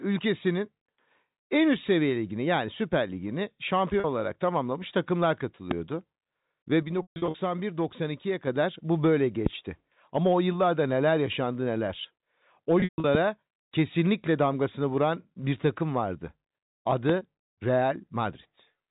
ülkesinin en üst seviye ligini yani Süper Ligi'ni şampiyon olarak tamamlamış takımlar katılıyordu. Ve 1991-92'ye kadar bu böyle geçti. Ama o yıllarda neler yaşandı neler. O yıllara kesinlikle damgasını vuran bir takım vardı. Adı Real Madrid.